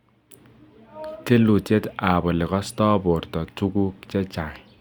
Tilutyeet ap ole kastoi borto tuguk chechang